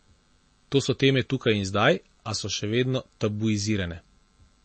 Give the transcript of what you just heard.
To so teme tukaj in zdaj, a so še vedno tabuizirane.